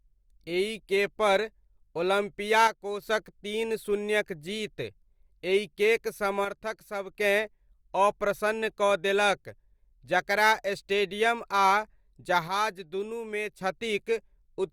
एइकेपर, ओलम्पियाकोसक तीन शून्यक जीत, एइकेक समर्थक सबकेँ अप्रसन्न कऽ देलक, जकरा स्टेडियम आ जहाज दूनूमे क्षतिक